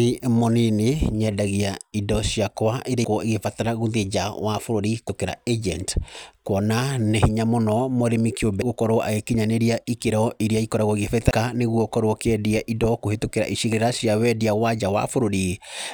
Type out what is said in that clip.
mũnini nyendagia indo ciakwa irĩa ikoragwo ĩgĩbatara gũthiĩ nja wa bũrũri kũhĩtũkĩra ĩnjeniti. Kuona nĩ hinya mũno mũrĩmi kĩũmbe gũkorwo agĩkinyanĩria ikĩro iria ikoragwo igĩbatarĩka nĩguo gũkorwo ũkĩendia indo kũhĩtũkĩra icigĩrĩra cia wendia wa nja wa bũrũri,